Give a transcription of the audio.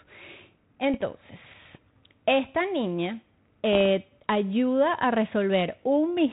Entonces, esta niña... Eh, ayuda a resolver un